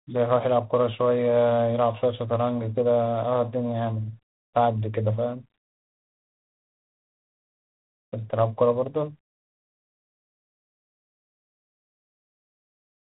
بيروح يلعب كورة شوية يلعب شوية شطرنج كده آه الدنيا يعني تعدي كده فاهم؟ أنت بتلعب كورة برضه؟